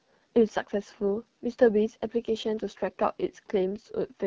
if successful Mister Wee's application to strike out its claims would